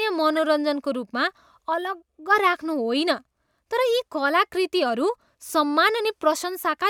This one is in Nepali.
मनोरञ्जनको रूपमा अलग्ग राख्नु होइन तर यी कलाकृतिहरू सम्मान अनि प्रशंसाका